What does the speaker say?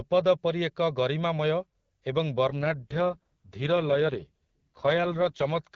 ଧ୍ରୁପଦ ପରି ଏକ ଗରିମାମୟ ଏବଂ ବର୍ଣ୍ଣାଢ୍ୟ ଧୀର ଲୟରେ ଖୟାଲ୍‌ର ଚମତ୍କାର